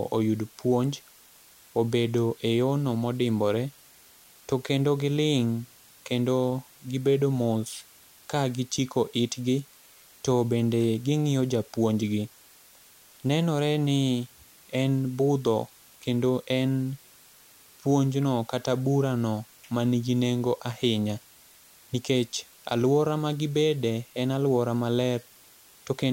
oyud puonj obedo e yoo no modimbore to kendo giling' kendo gibedo mos ka gichiko itgi .To bende ging'iyo japuonj gi .Nenore ni en budho kendo en puonjno kata bura no manigi nengo ahinya nikech aluora ma gibede en aluora maler to kendo